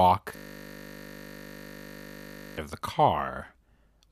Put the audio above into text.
walk of the car